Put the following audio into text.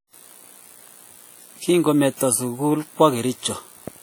Kindo meto sukul kiwo Kericho